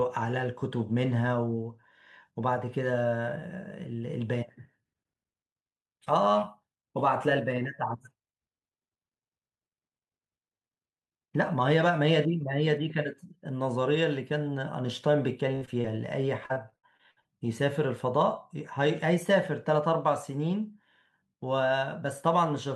يوقع لها الكتب منها و... وبعد كده البيانات اه وبعت لها البيانات لا ما هي بقى ما هي دي ما هي دي كانت النظرية اللي كان أينشتاين بيتكلم فيها اللي أي حد يسافر الفضاء هي- هيسافر تلات أربع سنين وبس طبعا مش